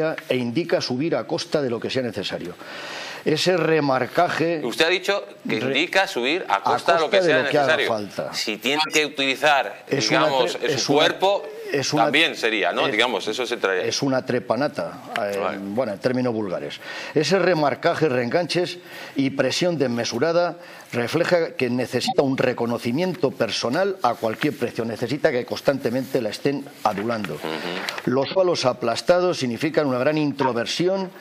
e indica subir a costa de lo que sea necesario ese remarcaje... Usted ha dicho que indica subir a costa, de lo que sea necesario. Si tiene que utilizar, digamos, su cuerpo, es También sería, ¿no? Digamos, eso se Es una trepanata, eh, bueno, en términos vulgares. Ese remarcaje, reenganches y presión desmesurada refleja que necesita un reconocimiento personal a cualquier precio. Necesita que constantemente la estén adulando. Los óvalos aplastados significan una gran introversión